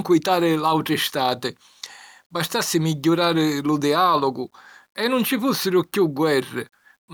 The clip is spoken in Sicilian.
ncuitari l'àutri Stati. Bastassi migghiurari lu diàlogu e nun ci fùssiru chiù guerri.